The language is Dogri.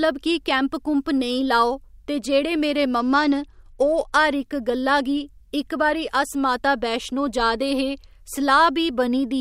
कि कैम्प कुम्प नेईं लाओ ते जेह्‌ड़े मेरे मम्मा न ओह् हर इक गल्ला गी इक बारी अस माता वैष्णो जा दे हे सलाह् बी बनी दी